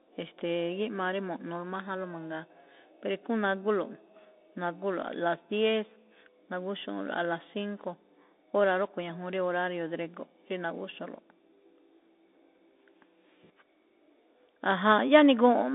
e̱ste̱e̱, gíꞌmaa rí mo̱ꞌno májánló mangaa, pero ikhúún nagúlo̱ꞌ, nagúlo̱ꞌ a las diez, nagúxu̱unꞌlo̱ꞌ a las cinco, hora rúꞌkho̱ ñajuun rí horario drégo̱ꞌ, rí nagúxo̱lo̱ꞌ. Aján, yáá niguwunꞌ